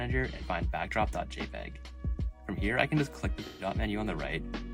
Manager and find backdrop.jpg. From here, I can just click the dot menu on the right